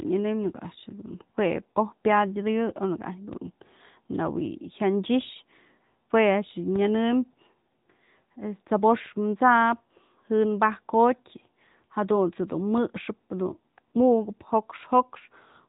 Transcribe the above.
dun nyënëm jue po'oj pyadyë o në ko'o najkë nëwyë janchyx, jue a'ax yë nyanëm este, t'sbox t'sabë jën bajkotyë jadunt's jedun njëxëp jadun mukëp jokxë